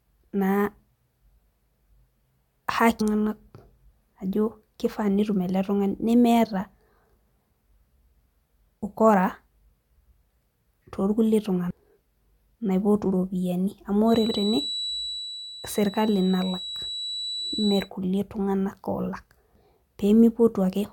naa haki ooltunganak ajo nemeeta ukora toorkulie tunganak naa ore. tene naa sirkali olak, ime kulie tunganak oolak, pee mipotu